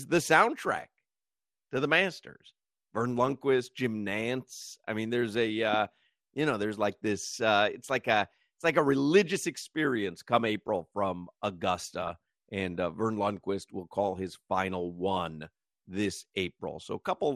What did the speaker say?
the soundtrack to the Masters. Verne Lundquist, Jim Nantz. I mean, there's a, uh, you know, there's like this. Uh, it's like a it's like a religious experience come April from Augusta. And uh, Verne Lundquist will call his final one this April. So, a couple